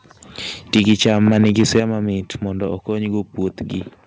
Ti gi cham ma nigi suya mamit mondo okonygo puothgi